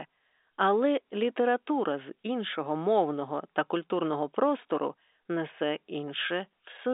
але література з іншого мовного та культурного простору несе інше в